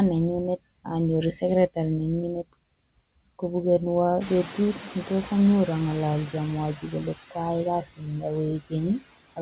nenyunet anyoru secretary neyinet kobukenwo betut ne tos anyoru ang'alachi amwochi kole kwaai kasini agoegeny,